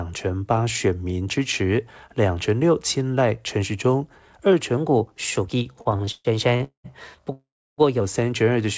成八选民支持，两成六青睐陈时中。二成五属意黄珊珊，不过有三成二的